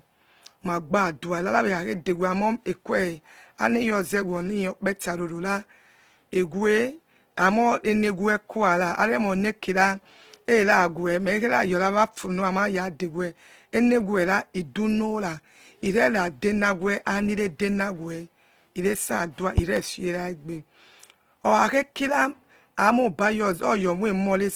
magba dua emo ekuw anireyozewonu okpeti aro rora ewe amo ewekuara areh onoie nekia erawe mekheyori rafunor maya dewe enewera idunora ireradenawe aniredenawe irese adua irefieraegbe okhakhekira amolbaze oyomoimorese